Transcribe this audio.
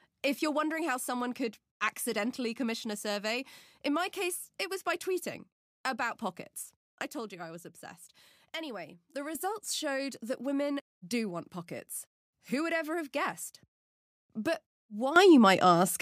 If you're wondering how someone could accidentally commission a survey, in my case, it was by tweeting about pockets. I told you I was obsessed. Anyway, the results showed that women do want pockets. Who would ever have guessed? But why, you might ask,